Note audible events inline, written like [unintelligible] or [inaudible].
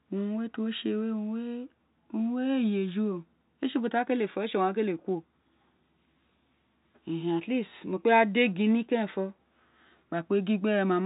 urun ti wo tse we urun we urun we yl eju o eêtsl ubo tr a kele fo owun a agháàn kele ku [unintelligible] mo kpe wa dl egin nr leare nfo gba kpe gin gbe ma